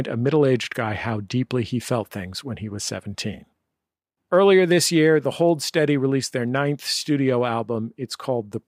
a middle aged guy how deeply he felt things when he was 17. Earlier this year, the Hold Steady released their ninth studio album. It's called The